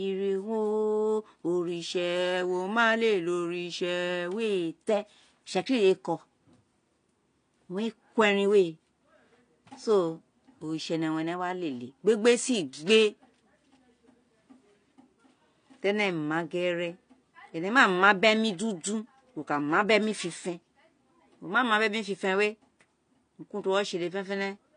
yiri won oritse, o wa lele oritse wee te, itsekiri owun e koo owun we ko erin we, oritse ene owun ene wa lele gbegbesigbe di ene ma gere di ene ma ma biri emi duduny wo ka maa biri emo fifen we, urun ki urun ti uwo se dede fenefene